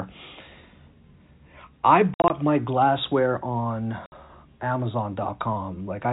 I bought my glassware on Amazon.com. Like